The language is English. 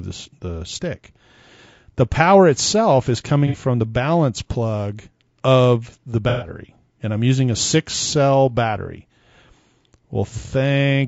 the, the stick the power itself is coming from the balance plug of the battery and i'm using a six cell battery well thanks